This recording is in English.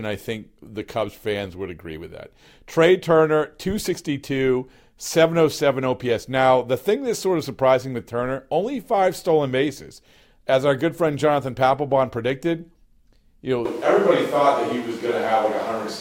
I think the Cubs fans would agree with that. Trea Turner, 262, 707 OPS. Now, the thing that's sort of surprising with Turner, only five stolen bases. As our good friend Jonathan Papelbon predicted, you know, everybody thought that he was going to have like 100